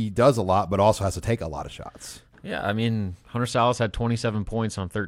does a lot, but also has to take a lot of shots. Yeah, I mean, Hunter Sallis had 27 points on